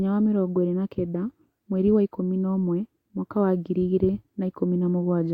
wa mĩrongo iri na kenda mweri wa ikũmi na ũmwe mwaka wa ngiri igĩrĩ na ikũmi na mũgwanja